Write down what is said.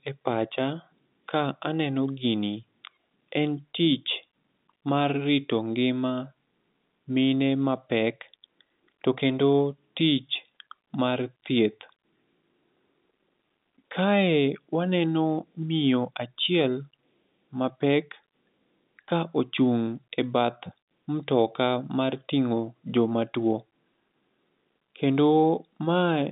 e pacha ka aneno gini en tich mar rito ngima mine mapek, to kendo tich mar thieth. Kae waneno miyo achiel mapek ka ochung' e bath mtoka mar ting'o joma two. Kendo mae